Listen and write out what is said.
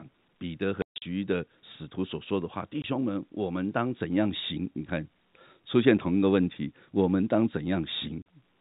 彼得和其余的使徒所说的话，弟兄们，我们当怎样行？你看，出现同一个问题，我们当怎样行？